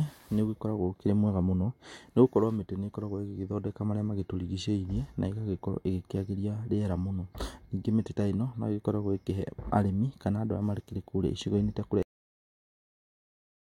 nĩũgĩkoragwo ũkĩrĩ mwega mũno, nĩgũkorwo mĩtĩ nĩ ĩkoragwo ĩgĩgĩthondeka marĩa magĩtũrigicĩirie, na ĩgagĩkorwo ĩgĩkĩagĩria rĩera mũno. Ningĩ mĩtĩ ta ĩno, nogĩkoragũo ĩkĩhe arĩmi, kana andũ arĩa makĩrĩ kũrĩa icigo-inĩ ta kũrĩa